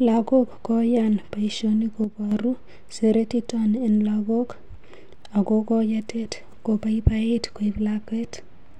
lagok koyaan paishonik koparu seretiton en lagok ako koyetet ko paipait koip lakwet